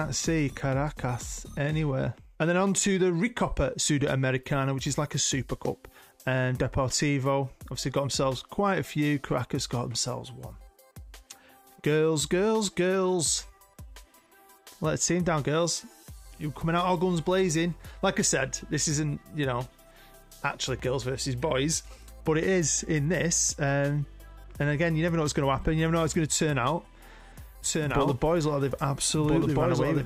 see Caracas anywhere. And then on to the Recopa Sudamericana, which is like a Super Cup and Deportivo obviously got themselves quite a few. Caracas got themselves one. Girls, girls, girls. Let the team down, girls. You're coming out all guns blazing. Like I said, this isn't, you know, actually girls versus boys, but it is in this. Um, and again, you never know what's going to happen. You never know how it's going to turn out. But the boys, like, they've absolutely run away with